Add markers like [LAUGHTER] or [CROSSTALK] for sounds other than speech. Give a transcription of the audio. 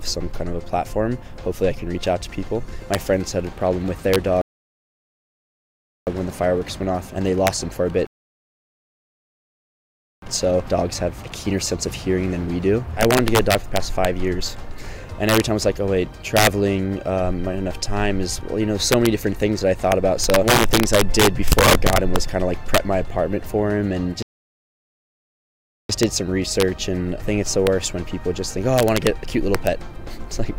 some kind of a platform, hopefully I can reach out to people. My friends had a problem with their dog when the fireworks went off, and they lost him for a bit, so dogs have a keener sense of hearing than we do. I wanted to get a dog for the past five years. And every time I was like, oh wait, traveling, um, not enough time is, well, you know, so many different things that I thought about. So one of the things I did before I got him was kind of like prep my apartment for him and just did some research. And I think it's the worst when people just think, oh, I want to get a cute little pet. [LAUGHS] It's like,